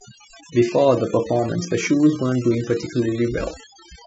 before the performance the shoes weren't doing particularly well